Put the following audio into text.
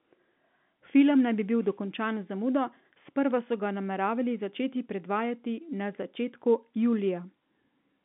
Film naj bi bil dokončan z zamudo, sprva so ga nameravali začeti predvajati na začetku julija.